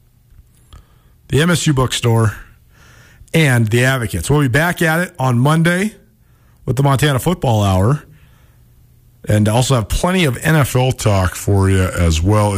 the MSU Bookstore, and the Advocates. We'll be back at it on Monday with the Montana Football Hour and also have plenty of NFL talk for you as well.